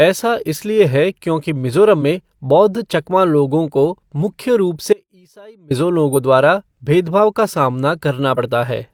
ऐसा इसलिए है क्योंकि मिज़ोरम में बौद्ध चकमा लोगों को मुख्य रूप से मिज़ो लोगों द्वारा भेदभाव का सामना करना पड़ता है।